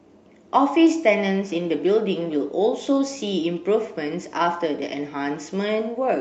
office tenants in the building will also see improvements after the enhancement